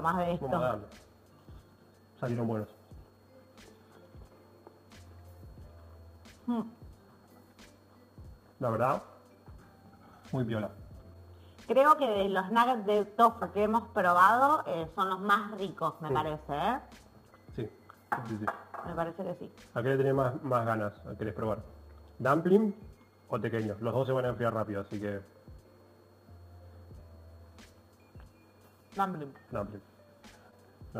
más de esto. Salieron buenos. Mm. La verdad, muy piola. Creo que de los nuggets de tofu que hemos probado eh, son los más ricos, me parece, ¿eh? Sí. sí, sí, Me parece que sí. ¿A qué le tenés más, ganas? ¿A qué querés probar? ¿Dumpling? pequeños Los dos se van a enfriar rápido, así que. Dumpling. Dumpling. No